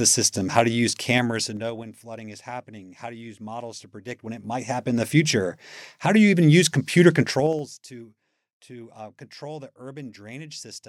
the system? How do you use cameras to know when flooding is happening? How do you use models to predict when it might happen in the future? How do you even use computer controls to to uh, control the urban drainage system